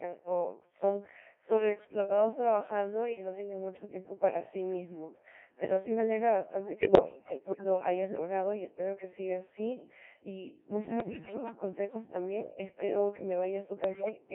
o son sobreexplotados trabajando y no tienen mucho tiempo para sí mismos. Pero sí me alegra bastante que lo que tú lo hayas logrado y espero que siga así. Y muchas gracias por los consejos también. Espero que me vaya súper bien